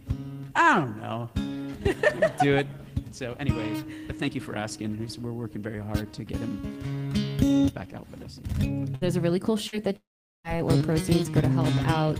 "I don't know. Do it." So anyway, but thank you for asking. We're working very hard to get him back out with us. And there's a really cool shirt that buy where proceeds go to help out